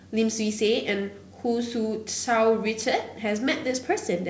Lim Swee Say and Hu Tsu Tau Richard has met this person that